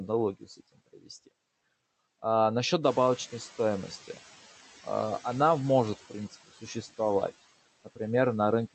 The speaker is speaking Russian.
аналогию с этим провести. А, насчет добавочной стоимости. А, она может, в принципе, существовать. Например, на рынке